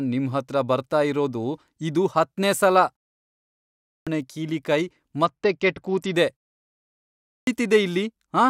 ನಿಮ್ಹತ್ರ ಬರ್ತಾ ಇರೋದು ಇದು ಹತ್ನೇ ಸಲ. ಕೋಣೆ ಕೀಲಿ ಕೈ ಮತ್ತೆ ಕೆಟ್ ಕೂತಿದೆ. ನಡೀತಿದೆ ಇಲ್ಲಿ, ಆಂ?